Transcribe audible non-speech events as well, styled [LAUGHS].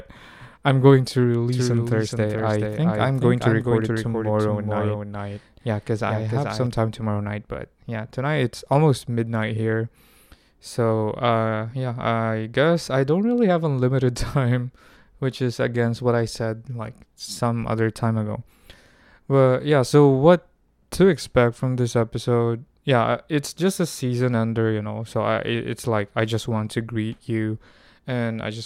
I'm going to release on Thursday. I think I'm going to record it tomorrow night. Yeah, because I have some time tomorrow night, but yeah, tonight it's almost midnight here. So, uh, yeah, I guess I don't really have unlimited [LAUGHS] time which is against what I said like some other time ago. But yeah, so what to expect from this episode? Yeah, uh, it's just a season ender, you know. So I it's like I just want to greet you and I just